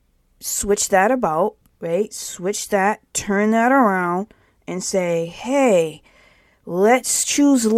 switch that about, right? Switch that, turn that around and say, "Hey, let's choose